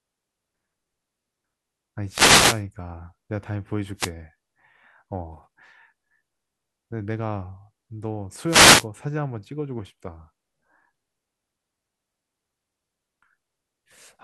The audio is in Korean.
아니, 진짜라니까. 내가 다음에 보여줄게. 어, 근데 내가 너 수영하는 거 사진 한번 찍어주고 싶다.